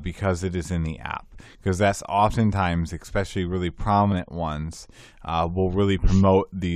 because it is in the app. Because that's oftentimes, especially really prominent ones, uh, will really promote